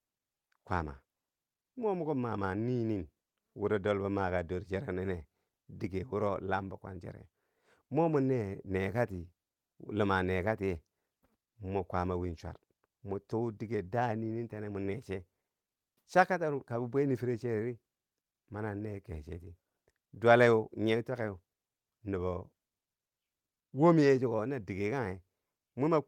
kwaama wo moki ma ma nii min wuro dolbo maka dorchero bikwang chere, mo, mo nee nekati luma neka tiye, mo kwaama win chwat, mo tuu dige daa nii nin tene mo nee che, cha tano ka bi bwe nii fire cheri mani a nee kecheti dwalleu nye takeu nubo wom ye chiko na dige kanghe, mwima